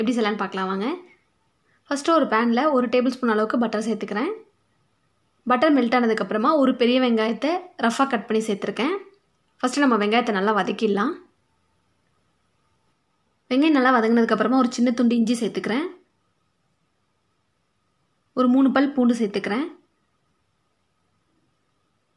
எப்படி செய்யலான்னு பார்க்கலாம் வாங்க ஃபஸ்ட்டு ஒரு பேனில் ஒரு டேபிள் ஸ்பூன் அளவுக்கு பட்டர் சேர்த்துக்கிறேன் பட்டர் மெல்ட் ஆனதுக்கப்புறமா ஒரு பெரிய வெங்காயத்தை ரஃபாக கட் பண்ணி சேர்த்துருக்கேன் ஃபஸ்ட்டு நம்ம வெங்காயத்தை நல்லா வதக்கிடலாம் வெங்காயம் நல்லா வதங்கினதுக்கப்புறமா ஒரு சின்ன துண்டு இஞ்சி சேர்த்துக்கிறேன் ஒரு மூணு பல் பூண்டு சேர்த்துக்கிறேன்